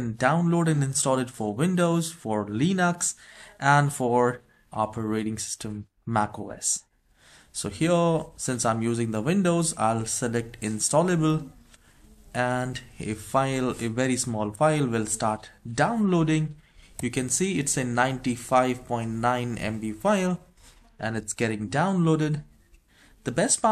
can download and install it for Windows for Linux and for operating system Mac OS so here since I'm using the Windows I'll select installable and a file a very small file will start downloading you can see it's a 95.9 MB file and it's getting downloaded the best